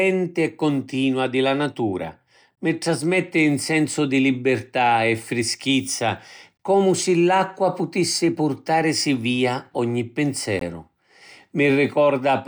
putenti e cuntinua di la natura; mi trasmetti ‘n sensu di libirtà e frischizza comu si l’acqua putissi purtarisi via ogni pinzeru; mi ricorda